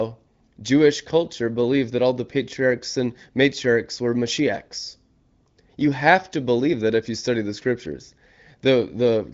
Jewish culture believed that all the patriarchs and matriarchs were Mashiachs. You have to believe that if you study the scriptures. The, the